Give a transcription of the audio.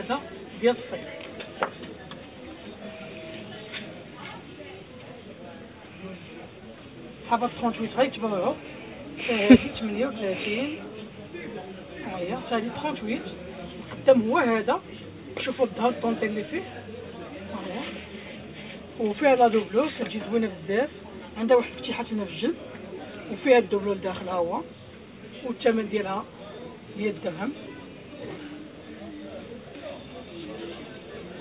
ديال الصيف صحاب 38 غير حتى هذه 38 ها هي حتى هذه 38 القدام هو هذا شوفوا الظهر الطونطي اللي فيه وفيها لا دوبلور كتجي زوينه بزاف عندها واحد الفتيحات هنا في الجنب وفيها الدوبلور لداخل ها هو والثمن ديالها 100 درهم